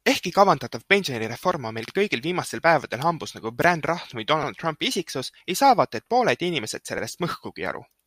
Ehkki kavandatav pensionireform on meil kõigil viimastel päevadel hambus nagu brändrahn või Donald Trumpi isiksus, ei saa vaat et pooled inimestest sellest mõhkugi aru.